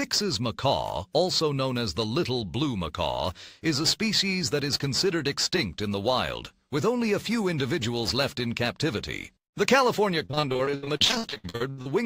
Spix's macaw, also known as the little blue macaw, is a species that is considered extinct in the wild, with only a few individuals left in captivity. The California condor is a majestic bird with a